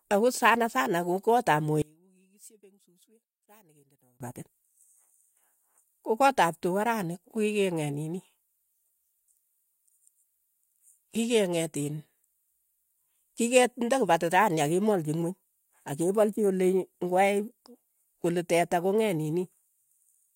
ako sana sana kokoot ap moeek ko kikishepe eng susweek, rani kendeno kipatiit, ko koot ap tuka rani kokikeng'et nini, kikeng'et iin kiketnde kipatit rani ak kemolchi ing'weny, ak kepolchi ole ng'wae kole teta kong'et nini,